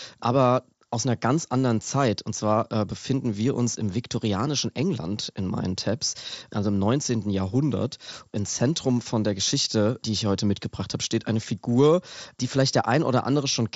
Aber aus einer ganz anderen Zeit. Und zwar äh, befinden wir uns im viktorianischen England in meinen Tabs, also im 19. Jahrhundert. Im Zentrum von der Geschichte, die ich heute mitgebracht habe, steht eine Figur, die vielleicht der ein oder andere schon